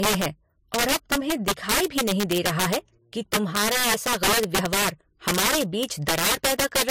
रहे हैं और अब तुम्हें दिखाई भी नहीं दे रहा है कि तुम्हारा ऐसा गलत व्यवहार हमारे बीच दरार पैदा कर